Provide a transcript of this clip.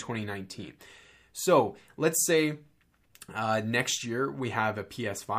2019. So, let's say uh, next year we have a PS5.